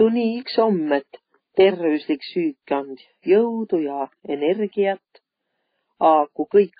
tuu nii iks om, et tervüslik süük and jõudu ja energiät, a ku kõikaig